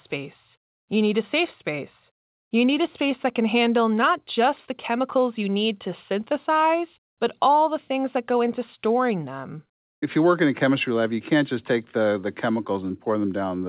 space, you need a safe space. You need a space that can handle not just the chemicals you need to synthesize, but all the things that go into storing them if you work in a chemistry lab, you can't just take the, the chemicals and pour them down the